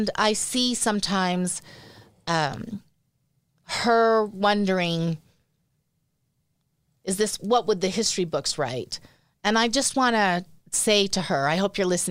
I see sometimes um, her wondering, is this what would the history books write? And I just want to say to her, I hope you're listening,